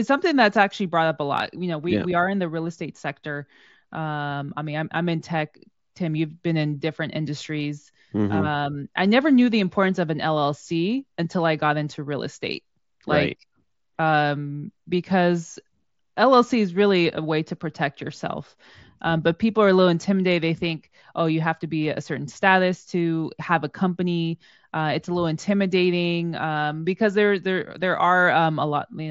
it's something that's actually brought up a lot. You know, we yeah. we are in the real estate sector. Um, I mean, I'm I'm in tech. Tim, you've been in different industries. Mm-hmm. Um, I never knew the importance of an LLC until I got into real estate. Like, right. um, because LLC is really a way to protect yourself. Um, but people are a little intimidated. They think, oh, you have to be a certain status to have a company. Uh, it's a little intimidating um, because there there there are um, a lot, you